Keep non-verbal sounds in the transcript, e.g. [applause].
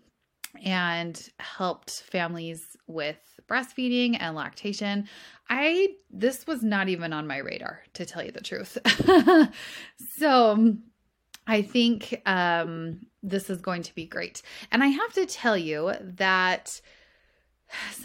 and helped families with breastfeeding and lactation. I this was not even on my radar to tell you the truth. [laughs] so I think um, this is going to be great. And I have to tell you that